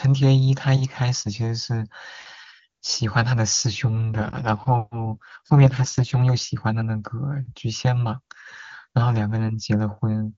陈蝶衣他一开始其实是喜欢他的师兄的，然后后面他师兄又喜欢了那个菊仙嘛，然后两个人结了婚，